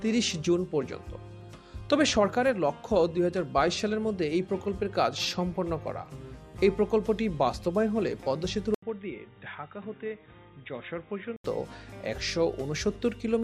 তিরিশ জুন পর্যন্ত তবে সরকারের লক্ষ্য দুই সালের মধ্যে এই প্রকল্পের কাজ সম্পন্ন করা এই প্রকল্পটি বাস্তবায়ন হলে পদ্মা সেতুর ওপর দিয়ে ঢাকা হতে যশোর পর্যন্ত একশো উনসত্তর কিলোমিটার